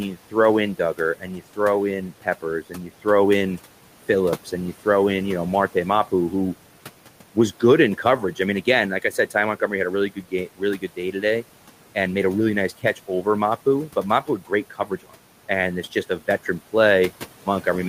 you throw in Dugger, and you throw in Peppers, and you throw in Phillips and you throw in, you know, Marte Mapu, who was good in coverage. I mean, again, like I said, Ty Montgomery had a really good game, really good day today and made a really nice catch over Mapu, but Mapu had great coverage on him. And it's just a veteran play. Montgomery